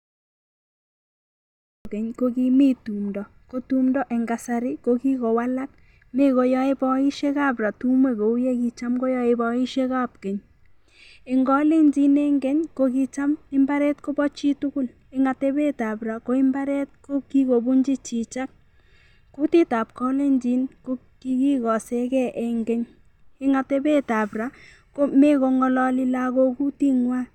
keny kokomi tundo ko tumdo eng kasari mekoyoe boishekab ra tumwek kou tukyekiyoe boishekab keny eng kalenjin ing keny ko kocham mbaret kobo chitugul eng atebetab ra ko mbaret kokikobunchi chicha kutitab kalenjin kikikosegei eng keny eng atebetab ra komekong'ololi lagok kuting'wai